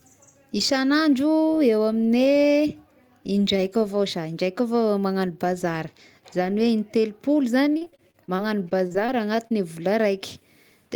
Isan'andro eo amin'gne indraika avao sa, indraika avao iaho magnano bazary, izany hoe ign-telopolo izany magnano bazary anaty vola raiky, de